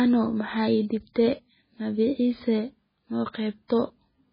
Ano maxa ii dambta nabii Issa soqabto.